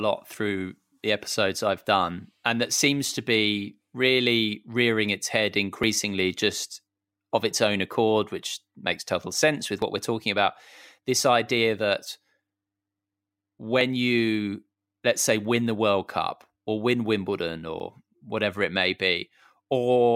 lot through the episodes I've done and that seems to be really rearing its head increasingly just of its own accord, which makes total sense with what we're talking about. This idea that when you, let's say, win the World Cup or win Wimbledon or whatever it may be, or